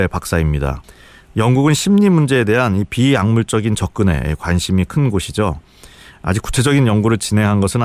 박사입니다. 영국은 심리 문제에 대한 이 비약물적인 접근에 관심이 큰 곳이죠. 아직 구체적인 연구를 진행한 것은